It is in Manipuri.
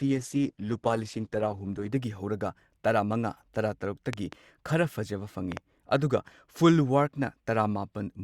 ꯐꯤ ꯑꯁꯤ ꯂꯨꯄꯥ ꯂꯤꯁꯤꯡ ꯇꯔꯥꯇꯔꯨꯛꯇꯒꯤ ꯍꯧꯔꯒ ꯇꯔꯥꯃꯉꯥ ꯇꯔꯥꯇꯔꯨꯛꯇꯗꯤ ꯈꯔ ꯐꯖꯕ ꯐꯪꯉꯤ꯫ ꯑꯗꯨꯒ ꯐꯨꯜ ꯋꯥꯔꯛꯅ ꯇꯔꯥꯃꯥꯄꯟꯃꯨꯛꯇꯗꯤ